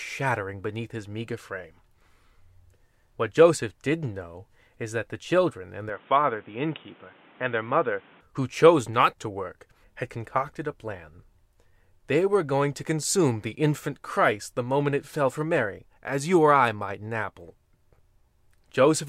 shattering beneath his meager frame. What Joseph didn't know is that the children and their father, the innkeeper, and their mother, who chose not to work, had concocted a plan. They were going to consume the infant Christ the moment it fell from Mary, as you or I might an apple. Joseph